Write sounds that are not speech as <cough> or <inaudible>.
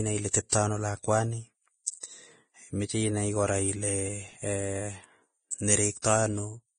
inai ile tepto anoo lakwani, meche inai kora ile <hesitation> nerektai anoo,